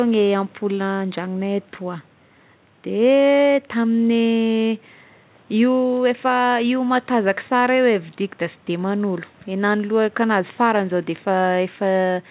eo ny ampola an-dranognay atoà, de tamin'ny io efa io matanzaka sara io vidiako de sy de manolo, i nagnoloako agnazy farany zao defa-efa